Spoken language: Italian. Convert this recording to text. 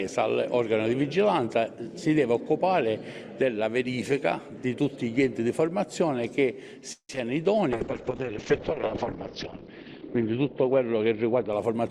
Spresal, organo di vigilanza, si deve occupare della verifica di tutti gli enti di formazione che siano idonei per poter effettuare la formazione. Quindi tutto quello che riguarda la